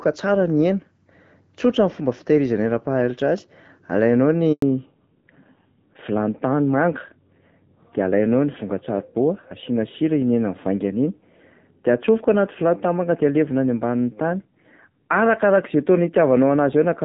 tsara ny hena, tsotra ny fomba fitahirizana hena hampaharitra azy. Alainao ny vilany tanimanga de alainao ny vongan-tsaribao asiana sira iny hena mivaingana iny de atsofoka ao anaty vilany tanimanga de alevina any ambanin'ny tany. Arakarak'zay taona itiavanao anazy ao no